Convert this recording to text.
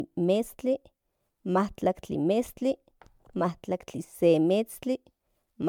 mezkli matlajtli mezkli matlajtlise mezkli